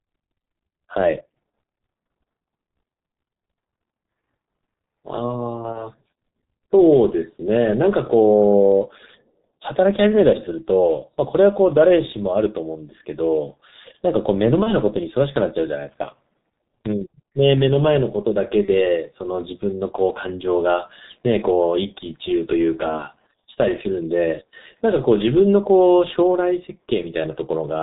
はい。あそうですね。なんかこう、働き始めたりすると、まあ、これはこう誰しもあると思うんですけど、なんかこう目の前のことに忙しくなっちゃうじゃないですか。うん。ね、目の前のことだけで、その自分のこう感情が、ね、こう一喜一憂というか、したりするんで、なんかこう自分のこう将来設計みたいなところが、